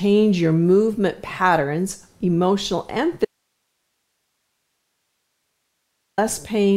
change your movement patterns, emotional and less pain